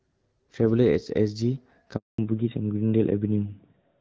Traveller At S G Kampong Bugis and Greendale Avenue